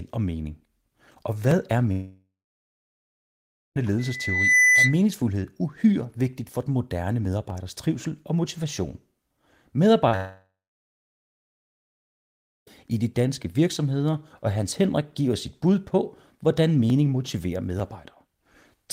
om mening. Og hvad er mening ledelsesteori er meningsfuldhed uhyre vigtigt for den moderne medarbejders trivsel og motivation. Medarbejderne i de danske virksomheder, og Hans Henrik giver sit bud på, hvordan mening motiverer medarbejdere.